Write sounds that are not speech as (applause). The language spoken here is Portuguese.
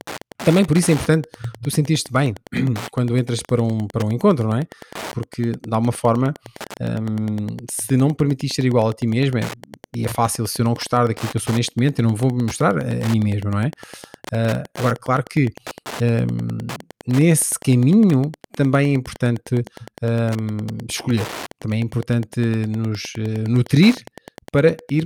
Também por isso é importante tu sentiste bem (clears throat) quando entras para um, para um encontro, não é? Porque de alguma forma, um, se não permitiste ser igual a ti mesmo, é e é fácil se eu não gostar daquilo que eu sou neste momento, eu não vou me mostrar a, a mim mesmo, não é? Uh, agora, claro que um, nesse caminho também é importante um, escolher, também é importante nos uh, nutrir para ir